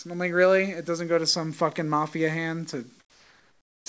And I'm like, really? It doesn't go to some fucking mafia hand to